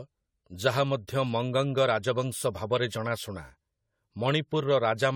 ଯାହା ମଧ୍ୟ ମଙ୍ଗଙ୍ଗ ରାଜବଂଶ ଭାବରେ ଜଣାଶୁଣା, ମଣିପୁରର